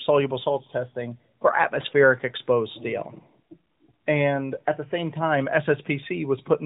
soluble salts testing for atmospheric exposed steel. And at the same time, SSPC was putting